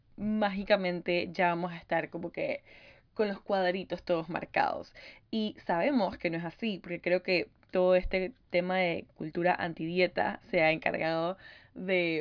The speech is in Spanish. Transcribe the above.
mágicamente ya vamos a estar como que con los cuadritos todos marcados. Y sabemos que no es así, porque creo que todo este tema de cultura antidieta se ha encargado de,